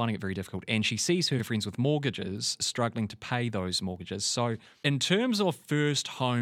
finding it very difficult. And she sees her friends with mortgages struggling to pay those mortgages. So, in terms of first home